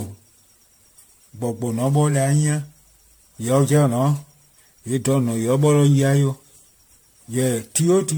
:gbor, :gbor :mor 'bor-or deh 'nyi-eh, :yee' or 'jeh 'ke dha :on :ne-a :yee' or 'bor 'o yi-a 'weh 'o. Ti 'o ti,